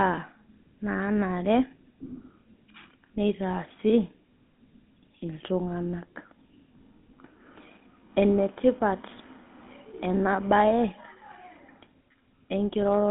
nanare neitaasi iltung'anak. Enetipat enabae enkiroroto